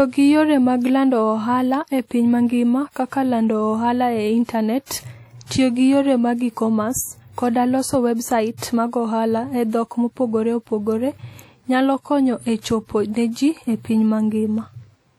gi yore mag lando ohala e piny mangima kaka lando ohala e intanet, tiyo gi yore mag e-commerce, koda loso websait mag ohala e dhok mopogore opogore, nyalo konyo e chopo ne ji e piny mangima.